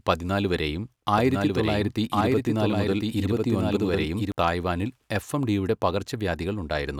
പതിനാല് വരെയും ആയിരത്തി തൊള്ളായിരത്തി ഇരുപത്തിനാല് മുതൽ ഇരുപത്തിയൊൻപത് വരെയും തായ്വാനിൽ എഫ്എംഡിയുടെ പകർച്ചവ്യാധികൾ ഉണ്ടായിരുന്നു,